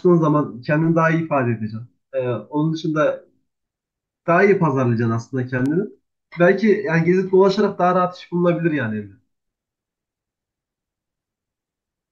zaman kendini daha iyi ifade edeceksin. E, onun dışında daha iyi pazarlayacaksın aslında kendini. Belki yani gezip dolaşarak daha rahat iş bulunabilir yani. Emre.